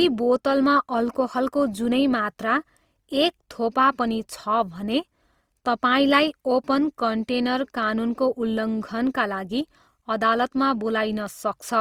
बोतलमा अल्कोहलको जुनै मात्रा, एक थोपा पनि छ भने, तपाईँलाई ओपन कन्टेनर कानुनको उल्लङ्घनका लागि अदालतमा बोलाइन सक्छ।